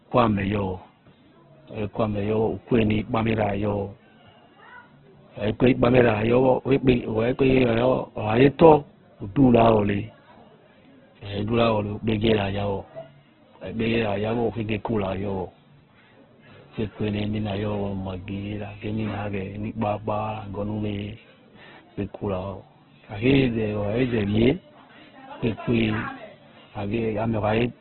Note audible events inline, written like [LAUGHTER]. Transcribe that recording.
kuwi ameh yor ukua khe kua ameh yor ukueni kpamera yor ukhakhe queni ikpamerayor ukhe kpe ukhakhekpa gierayawor okha khetor udurawore ukha khedura wore ukpegieyawor ukhakhekpegirayawor ukhegeh kumayor ukhequeneminayor wor khe maggi nagi eni ikpagba na gi onu ume ukhe qurayor or kuakhezevie ukhe [NOISE] nabi ameh okhakhe